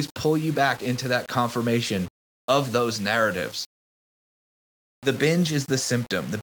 pull you back into that confirmation of those narratives. The binge is the symptom. The